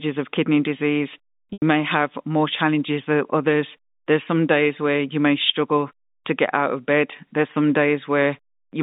of kidney disease. You may have more challenges than others. There's some days where you may struggle to get out of bed. There's some days where you